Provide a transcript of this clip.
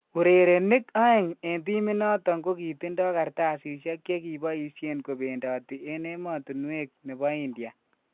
Urerenik aeng en timiit noton kokitindoo kartsasisyeek chekiboisyeen kebendotii en emotunweek nebo India